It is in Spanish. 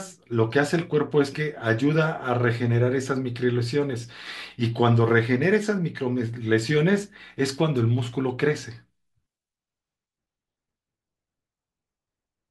lo que hace el cuerpo es que ayuda a regenerar esas microlesiones. Y cuando regenera esas microlesiones, es cuando el músculo crece.